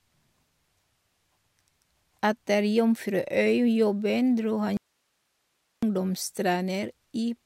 Etter Jomfruøy-jobben dro han ungdomstrener i